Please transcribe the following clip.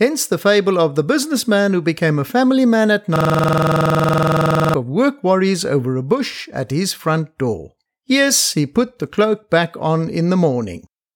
Hence the fable of the businessman who became a family man at of work worries over a bush at his front door. Yes, he put the cloak back on in the morning,